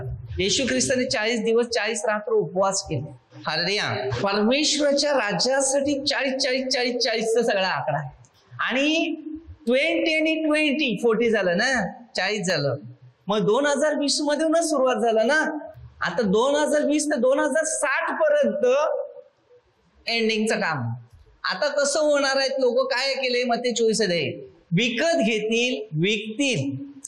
येशू ख्रिस्ताने चाळीस दिवस चाळीस रात्र उपवास केले हरिया परमेश्वराच्या राज्यासाठी चाळीस चाळीस चाळीस चाळीसचा सगळा आकडा आहे आणि ट्वेंटी आणि ट्वेंटी फोर्टी झालं ना चाळीस झालं मग दोन हजार वीस मधूनच सुरुवात झालं ना आता दोन हजार वीस ते दोन हजार साठ पर्यंत एंडिंगचं काम आता कसं होणार आहेत लोक काय केले मग ते दे विकत घेतील विकतील